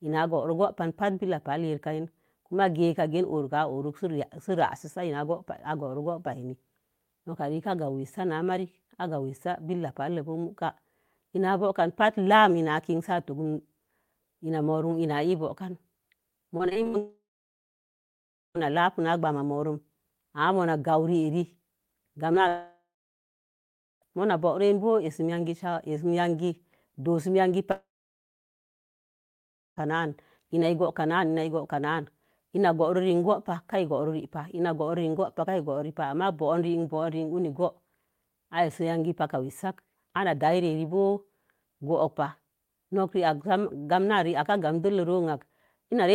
ina'a bo̱o̱ro gwon pa nin pa billək pa yelka yelnin gekage wurokor ka aworon si rasisa a're i nai i bo̱o̱ro go̱o̱ba'a ni. Noka rekə agawo wesa na mari. ina a bo̱o̱kam pa la'a ina sia kinkan sə togun inna mon ā ibo̱o̱kani. Mo̱o̱na i mona la'ak na kwamo̱o̱kon ama magakwu reàre gamna'a in àsə yangi do̱o̱sun yangi pa kan anan ina i bo̱o̱kaā an ina boro rehir gowupa ina buro rehir go̱o̱ ba'a ka bo̱o̱rere ba'a. bo̱o̱reh-reh-onii go̱o̱wu. Aa̍se yangi paka go̱o̱wug wesak ana da'ai re'arebo gowuk pa nookə reahik gananriyalkə i gamnak dəllək ron anakin. Ina reii